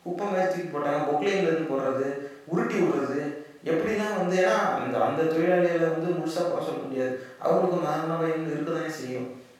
குப்பை மாதிரி தூக்கி போட்டாங்க பொக்லைன்லேருந்து போடுறது உருட்டி விடுறது எப்படிலாம் வந்து ஏன்னா அந்த அந்த தொழிலாளிகளை வந்து முழுசாக குறை சொல்ல முடியாது அவங்களுக்கு மரண பயம்னு இருக்க தானே செய்யும்